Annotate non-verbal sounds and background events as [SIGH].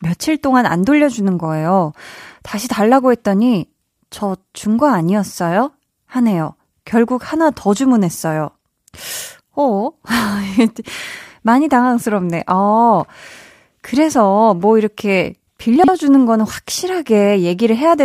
며칠 동안 안 돌려주는 거예요. 다시 달라고 했더니 저 준 거 아니었어요? 하네요. 결국 하나 더 주문했어요. 어? [LAUGHS] 많이 당황스럽네. 어. 그래서 뭐 이렇게 빌려주는 거는 확실하게 얘기를 해야